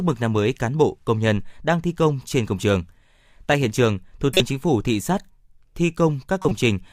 mừng năm mới cán bộ, công nhân đang thi công trên công trường. Tại hiện trường, Thủ tướng Chính phủ thị sát thi công các công trình,